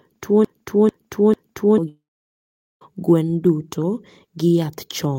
gwen duto gi yath chon